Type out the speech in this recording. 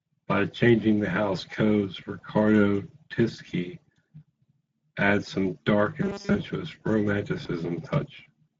By changing the house codes, Riccardo Tisci adds some dark and sensual romanticism touch.